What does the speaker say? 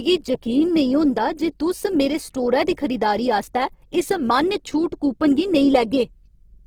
मिगी जकीन नेईं होंदा जे तुस मेरे स्टोरै दी खरीदारी आस्तै इस मान्य छूट कूपन गी नेईं लैगे।